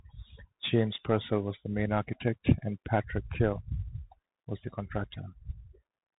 James Purcell was the main architect and Patrick Keough was the contractor.